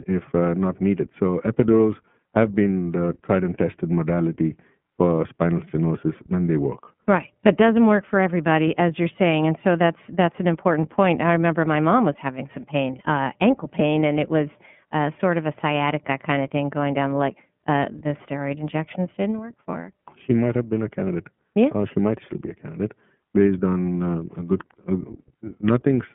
if uh, not needed. So epidurals have been the tried and tested modality for spinal stenosis when they work. Right, but doesn't work for everybody, as you're saying, and so that's that's an important point. I remember my mom was having some pain, uh, ankle pain, and it was uh, sort of a sciatica kind of thing going down the leg. Uh, the steroid injections didn't work for her. She might have been a candidate. Yeah, uh, she might still be a candidate based on um, a good. Nothing,